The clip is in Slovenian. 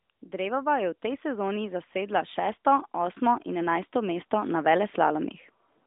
Drevova je v tej sezoni zasedla šesto, osmo in enajsto mesto na veleslalomih.